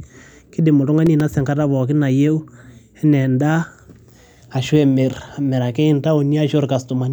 kidim oltung'ani ainasa enkata pookin nayieu enaa endaa ashu emirr amiraki intaoni ashu irkastomani